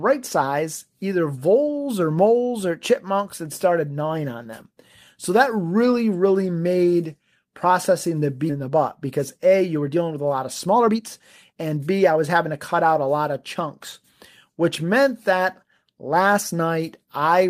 right size, either voles or moles or chipmunks had started gnawing on them. So that really, really made processing the beets in the butt because A, you were dealing with a lot of smaller beets, and B, I was having to cut out a lot of chunks, which meant that last night I